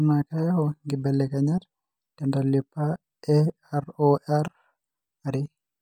naa keyau inkibelekenyat tentalipa eRORare.